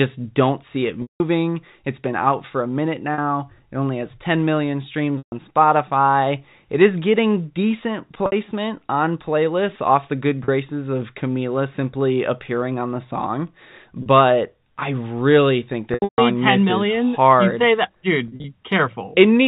just don't see it moving. It's been out for a minute now. It only has 10 million streams on Spotify. It is getting decent placement on playlists off the good graces of Camila simply appearing on the song, but I really think this Only song 10 misses million? hard. You say that, dude. You careful. It needs